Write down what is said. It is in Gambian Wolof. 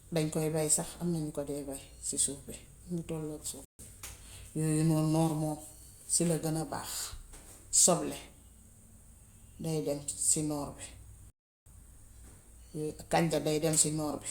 Dañ koy bay sax am na ñu dee bay si suuf bi. Mu ngi tollook suuf bi. Yooyu moom, noor moom si la gën a baax. Soble day bay tuuti si noor bi kànja day dem si noor bi.